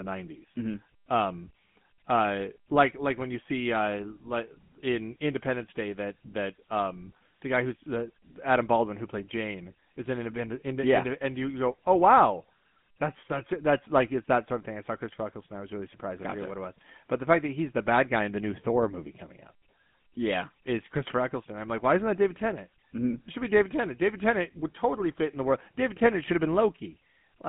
90s mm-hmm. Um, uh, like like when you see uh, like in Independence Day that that um the guy who's the Adam Baldwin who played Jayne is in an in, yeah. In, and you go, oh wow, that's that's it. That's like it's that sort of thing. I saw Christopher Eccleston. I was really surprised. I forget what it was, but the fact that he's the bad guy in the new Thor movie coming out, yeah, is Christopher Eccleston. I'm like, why isn't that David Tennant? Mm-hmm. It should be David Tennant. David Tennant would totally fit in the world. David Tennant should have been Loki.